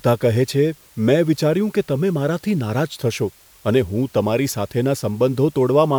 પિતા કહે છે, મેં વિચાર્યું કે તમે મારાથી નારાજ થશો અને હું તમારી સાથેના સંબંધો તોડવા